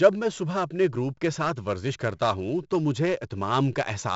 جب میں صبح اپنے گروپ کے ساتھ ورزش کرتا ہوں تو مجھے اتمام کا احساس